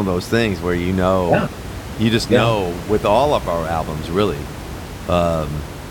of those things where you know, yeah. you just yeah. know with all of our albums, really, um,